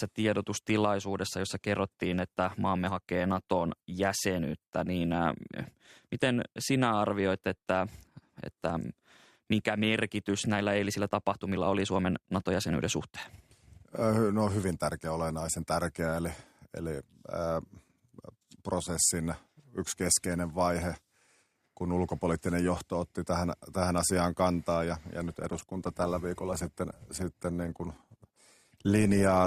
tiedotustilaisuudessa, jossa kerrottiin, että maamme hakee Naton jäsenyyttä. Niin, äh, miten sinä arvioit, että, että mikä merkitys näillä eilisillä tapahtumilla oli Suomen NATO-jäsenyyden suhteen? Äh, no hyvin tärkeä, olennaisen tärkeä, eli, eli äh, prosessin yksi keskeinen vaihe – kun ulkopoliittinen johto otti tähän, tähän asiaan kantaa ja, ja nyt eduskunta tällä viikolla sitten, sitten niin kuin linjaa